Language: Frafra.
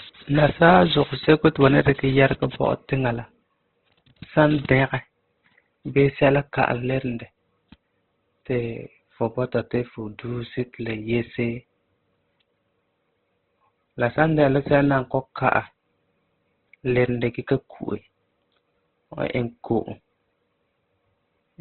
Nasaa zuŋɔ seko ti ba dikɛ yɛregɛ bɔ'ɔ tiŋa la san dɛgɛ bii sɛla san ka'ɛ lirum dɔ ti fu bɔta ti fu duuse ti la yese, la san dɛna la sɛla n nan kɔ'ɔm ka'ɛ lirum gee ka ku'e, fu wan iŋɛ ko'om